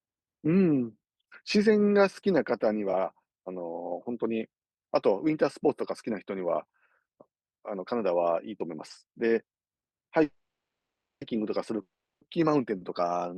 うん。自然が好きな方には、あの、本当に、あと、ウィンタースポーツとか好きな人には、あの、カナダはいいと思います。で、ハイキングとかするッキーマウンテンとか